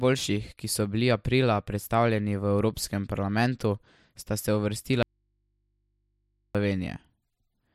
najboljših, ki so bili aprila predstavljeni v Evropskem parlamentu, sta se uvrstila Slovenije.